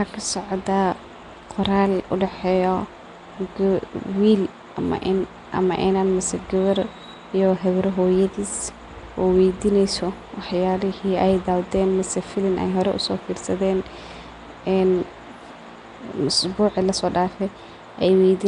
kasocdaah qoral udaxeyo wil ama inan mise gewer iyo hoyadis oo weydineyso waxyalihi hore usofirsaden ama filin, waxay rabte in ay